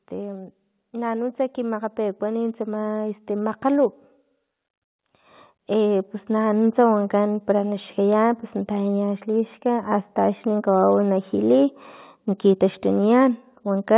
nanutsa kimakgapekuan tsa makgalup pus nanuntsa wankan para naxkayan pus natayanian lixka asta axni kawau na jili na kitaxtunian, wankan